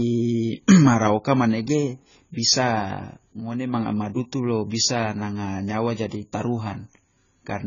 maraoka manege bisa ngone ma madutu lo bisa nanga nyawa jadi taruhan, karena